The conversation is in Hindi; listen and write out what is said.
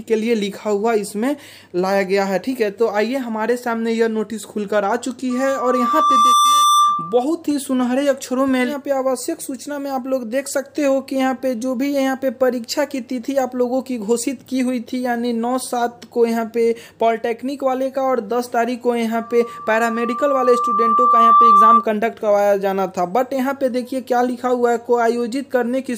के लिए लिखा हुआ इसमें लाया गया है ठीक है तो आइए हमारे सामने यह नोटिस खुलकर आ चुकी है और यहाँ पे देखिए बहुत ही सुनहरे अक्षरों में यहाँ पे आवश्यक सूचना में आप लोग देख सकते हो कि यहाँ पे जो भी यहाँ पे परीक्षा की तिथि आप लोगों की घोषित की हुई थी यानी नौ सात को यहाँ पे पॉलिटेक्निक वाले का और दस तारीख को यहाँ पे पैरामेडिकल वाले स्टूडेंटों का यहाँ पे एग्ज़ाम कंडक्ट करवाया जाना था बट यहाँ पे देखिए क्या लिखा हुआ है को आयोजित करने की